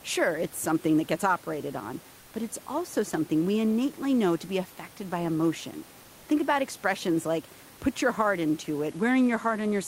Sure, it's something that gets operated on, but it's also something we innately know to be affected by emotion. Think about expressions like put your heart into it, wearing your heart on your